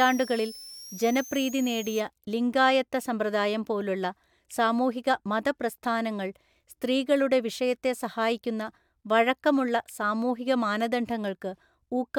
നൂറ്റാണ്ടുകളിൽ ജനപ്രീതി നേടിയ ലിംഗായത്തസമ്പ്രദായം പോലുള്ള സാമൂഹിക മത പ്രസ്ഥാനങ്ങൾ സ്ത്രീകളുടെ വിഷയത്തെ സഹായിക്കുന്ന വഴക്കമുള്ള സാമൂഹിക മാനദണ്ഡങ്ങൾക്ക് ഊക്കം